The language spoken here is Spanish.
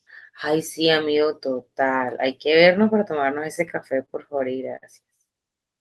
ay, sí, amigo, total. Hay que vernos para tomarnos ese café, por favor, y gracias.